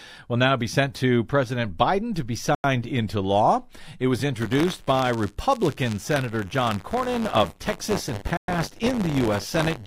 will now be sent to President Biden to be signed into law. It was introduced by Republican Senator John Cornyn of Texas and passed in the U.S. Senate